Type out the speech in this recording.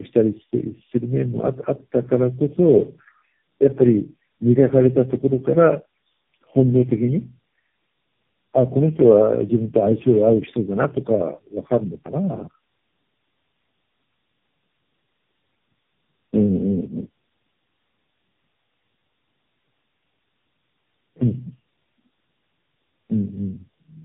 したりしてする面もあったからこそやっぱり磨かれたところから本能的に、あ、この人は自分と相性合う人だなとかわかるのかな。うんうんうん。うん、うん、